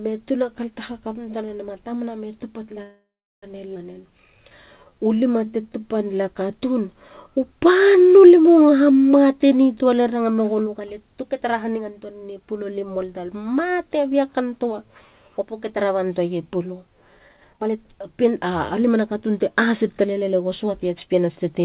me tula hakapantua ne nama tamana me tupa tala ne lala nen. u lima te tupanela katun. u pan- nu limu ngaha mate nitua lie ranga megolu. galie tuketara hanigantua nene pulo. li mualel ta. mate biakan tua. opu ketara bantua ie pulo. Balia a pien a limana katun te ahasil tale iale go suate ats pien ats tetene